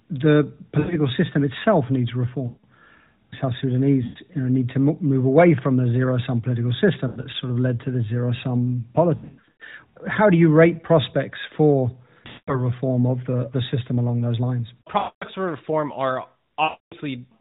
the political system itself needs reform. South Sudanese you know, need to move away from the zero sum political system that's sort of led to the zero sum politics. How do you rate prospects for reform of the, the system along those lines? Prospects for reform are obviously